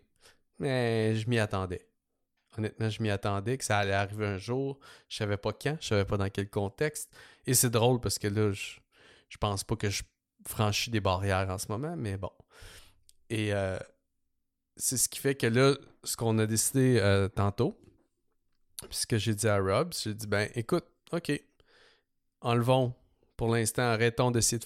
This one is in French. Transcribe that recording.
mais je m'y attendais. Honnêtement, je m'y attendais que ça allait arriver un jour. Je savais pas quand, je savais pas dans quel contexte. Et c'est drôle parce que là, je, je pense pas que je franchis des barrières en ce moment, mais bon. Et euh, c'est ce qui fait que là, ce qu'on a décidé euh, tantôt, puis ce que j'ai dit à Rob, j'ai dit ben écoute, OK, enlevons pour l'instant, arrêtons d'essayer de